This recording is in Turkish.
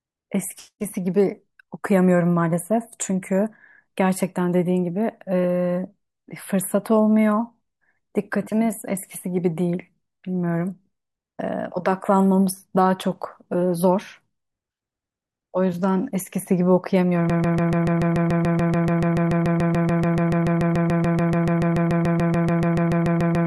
Eskisi gibi okuyamıyorum maalesef. Çünkü gerçekten dediğin gibi e, fırsat olmuyor. Dikkatimiz eskisi gibi değil. Bilmiyorum. E, odaklanmamız daha çok e, zor. O yüzden eskisi gibi okuyamıyorum